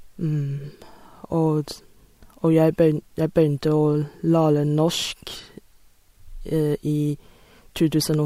og ds Og jeg byn jeg begynte å l lære norsk i to tusen